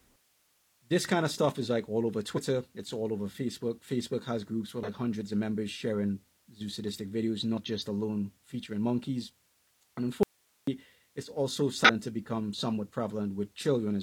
this kind of stuff is like all over Twitter, it's all over Facebook. Facebook has groups with like hundreds of members sharing zoo sadistic videos, not just alone featuring monkeys. And unfortunately, it's also starting to become somewhat prevalent with children as